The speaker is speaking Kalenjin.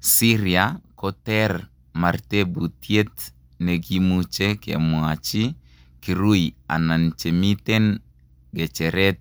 Syria ko ter, mar teputiet nekimuche ngemwachi kirui anan chemiten gejeret